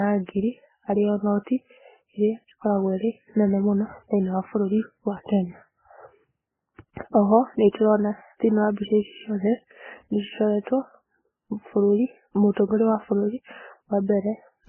ngiri, ĩrĩa ĩkoragwo ĩnene mũno thĩinĩ wa bũrũri wa Kenya. Oho nĩ tũrona thĩinĩ wa mbica ici ciothe cicoretwo bũrũri, mũtongoria wa bũrũri wa mbere